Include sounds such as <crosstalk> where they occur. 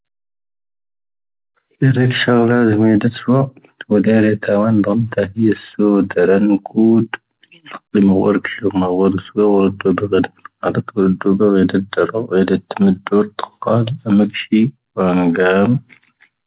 ⵡⴰⵜⴻⴻⵀ ⵎⵉⵜⵜⵓ ⵡⴰⵜⵜⴰⵎⴻ ⵡⴰⵇⵇ ⴰⵇ ⴰⵎⵉⴽⵙⵀⵉ <noise>